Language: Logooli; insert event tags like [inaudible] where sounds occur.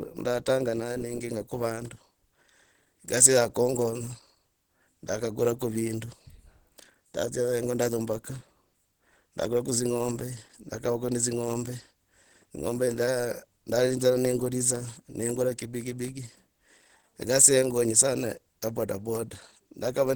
ndota, ndatanga nayo negingaka vandu gasi yakungenya ndakagurage vindu, ndazia hengo ndakumbaka ndaguraga dzing’ombe, ndakavwa ne dzing’ombe. Eng’ombe [hesitation] ndara ndayinzira nengulidza nengula kibigibigi, [hesitation] gasi ingonyi sana ya bodaboda. Ndakava